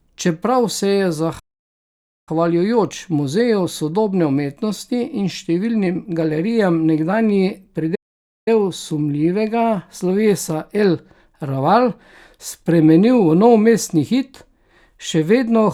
Čeprav se je zahvaljujoč Muzeju sodobne umetnosti in številnim galerijam nekdanji predel sumljivega slovesa El Raval spremenil v nov mestni hit, še vedno